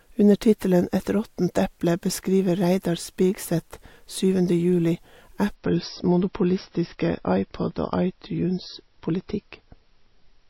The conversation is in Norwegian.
Under tittelen "Et råttent eple" beskriver Reidar Spigseth 7. juli Apples monopolistiske iPod- og iTunes-politikk.